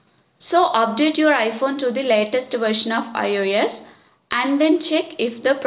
So update your iPhone to the latest version of iOS and then check if the